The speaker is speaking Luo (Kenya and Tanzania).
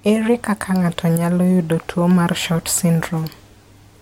Ere kaka ng'ato nyalo yudo tuwo mar SHORT syndrome?